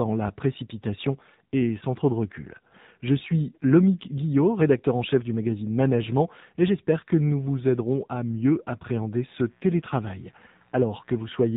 dans la précipitation et sans trop de recul. Je suis Lomique Guillot, rédacteur en chef du magazine Management, et j'espère que nous vous aiderons à mieux appréhender ce télétravail. Alors que vous soyez